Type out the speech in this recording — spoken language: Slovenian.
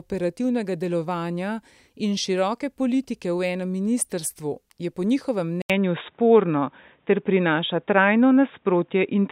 operativnega delovanja in široke politike v enem ministrstvu je po njihovem mnenju sporno ter prinaša trajno nasprotje